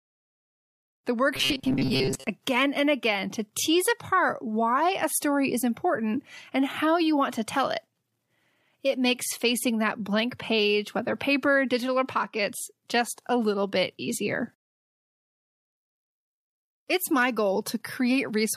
The worksheet can be used again and again to tease apart why a story is important and how you want to tell it. It makes facing that blank page, whether paper, digital, or pockets, just a little bit easier. It's my goal to create